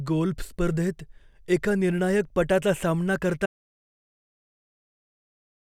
golf स्पर्धेत एका निर्णायक पटाचा सामना करताना